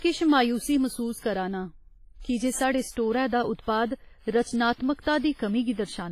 किश मायूसी मसूस करा ना आं की जे साढ़े स्टोरै दा उत्पाद रचनात्मकता दी कमी गी दर्शांदा